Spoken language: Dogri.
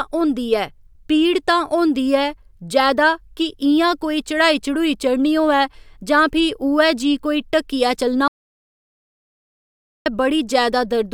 होंदी ऐ पीड़ तां होंदी ऐ जैदा कि इ'यां कोई चढ़ाई चढ़ुई चढ़नी होऐ जां फ्ही उयै जी कोई ढक्कियै चलना बड़ी जैदा दर्द